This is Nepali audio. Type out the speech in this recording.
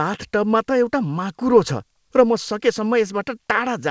बाथटबमा त एउटा माकुरो छ र म सकेसम्म यसबाट टाढा